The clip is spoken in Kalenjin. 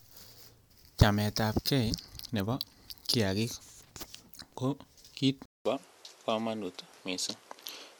Chameetapgei nebo kiagik ko kit nebo komonut kot mising